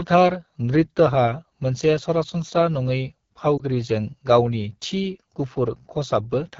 नृत्यहा मोनसे सरासनस्रा नङै फावग्रीजों गावनि थि गुफुर खसाब्बो